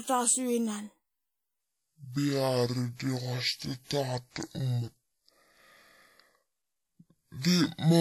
taqasu inan? Ba yari de quasik tatakatmat. Diip